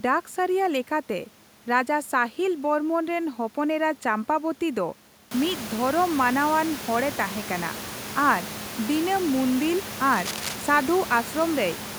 ᱰᱟᱠᱥᱟᱹᱨᱤᱭᱟᱹ ᱞᱮᱠᱟᱛᱮ, ᱨᱟᱡᱟ ᱥᱟᱦᱤᱞ ᱵᱚᱨᱢᱚᱱ ᱨᱮᱱ ᱦᱚᱯᱚᱱ ᱮᱨᱟ ᱪᱟᱢᱯᱟᱵᱚᱛᱤ ᱫᱚ ᱢᱤᱫ ᱫᱷᱚᱨᱚᱢ ᱢᱟᱱᱟᱣᱟᱱ ᱦᱚᱲᱮ ᱛᱟᱦᱮᱸᱠᱟᱱᱟ ᱟᱨ ᱫᱤᱱᱟᱹᱢ ᱢᱩᱱᱫᱤᱞ ᱟᱨ ᱥᱟᱹᱫᱷᱩ ᱟᱥᱥᱨᱚᱢ ᱨᱮᱭ